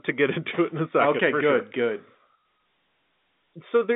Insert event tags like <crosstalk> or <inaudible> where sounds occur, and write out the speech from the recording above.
to get <laughs> into it in a second. Okay, good, sure. good. So